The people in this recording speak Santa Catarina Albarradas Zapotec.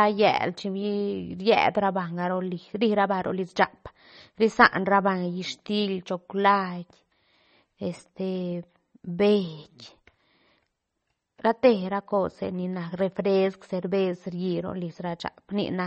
llel chin- i- ried ra banga roli- ri ra banga rolis shaap risaan ra banga histil choclait este beït ra te ra cose ni nac refresku cerbes ri ï ro lis ra shaap nic